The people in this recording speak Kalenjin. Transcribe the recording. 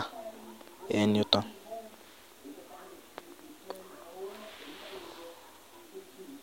en yutoon.